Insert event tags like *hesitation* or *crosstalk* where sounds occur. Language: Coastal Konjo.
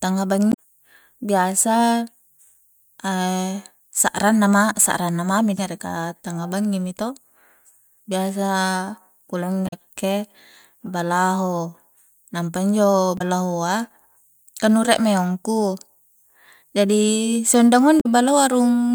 tangnga bangngia biasa *hesitation* sa'rang na ma- sa'rang na mami lengngere ka tangnga bangngi mi to biasa kulengngere nakke balaho, nampa injo balahoa ka nu rie meong ku jadi si ondang-ondang balahoa rung